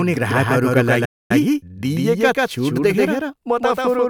आउने ग्राहकहरूका लागि दिइएका छुट देखेर त म